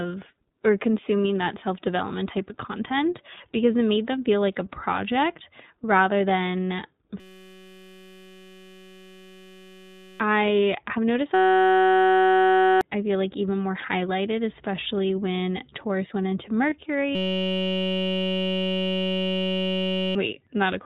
of or consuming that self development type of content because it made them feel like a project rather than I have noticed I feel like, even more highlighted, especially when Taurus went into Mercury wait, not